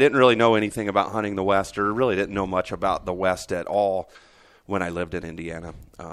didn't really know anything about hunting the West, or really didn't know much about the West at all when I lived in Indiana.